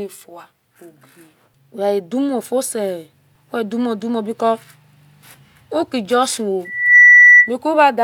zielafua ogi wedo mufiu seao dumu dumu because ukugasuo ongdasu